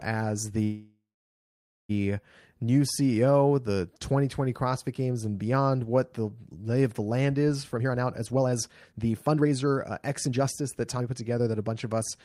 as the new CEO, the 2020 CrossFit Games and beyond, what the lay of the land is from here on out, as well as the fundraiser uh, X Injustice that Tommy put together that a bunch of us